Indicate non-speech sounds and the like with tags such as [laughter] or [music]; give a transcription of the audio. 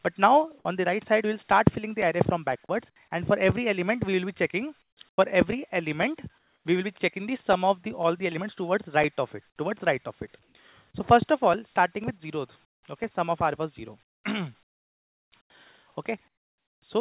But now on the right side we will start filling the array from backwards and for every element we will be checking for every element we will be checking the sum of the all the elements towards right of it towards right of it. So first of all starting with 0th okay sum of r was 0. [clears throat] okay so